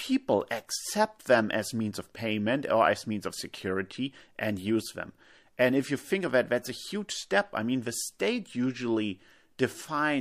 people accept them as means of payment or as means of security and use them. And if you think of that, that's a huge step. I mean, the state usually defines